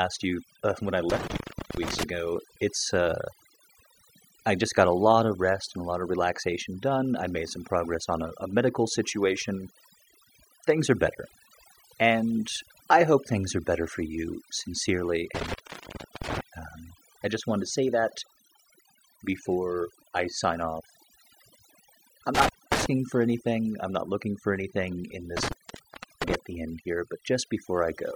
last you uh, when I left ago. It's uh, I just got a lot of rest and a lot of relaxation done. I made some progress on a, a medical situation. Things are better, and I hope things are better for you, sincerely Um, I just wanted to say that before I sign off I'm asking for anything. I'm not looking for anything in this at the end here, but just before I go,